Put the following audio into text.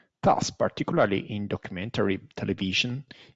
Thus, particularly in documentary television,